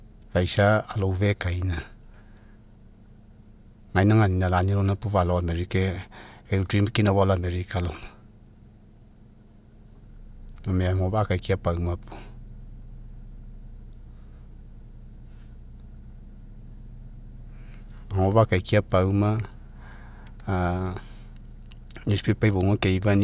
Faisa alou fe kaina gaina aga anina lani alogai po falao america, eu aga eu america gome agofa'a akaikia puo, agofa'a akaikia pauma fouga keifania